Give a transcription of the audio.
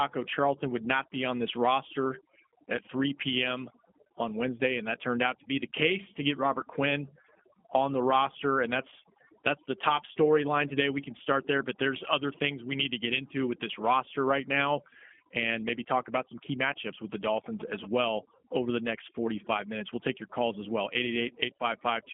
Taco Charlton would not be on this roster at 3 p.m. on Wednesday, and that turned out to be the case to get Robert Quinn on the roster, and that's that's the top storyline today. We can start there, but there's other things we need to get into with this roster right now and maybe talk about some key matchups with the Dolphins as well over the next 45 minutes. We'll take your calls as well. 888 855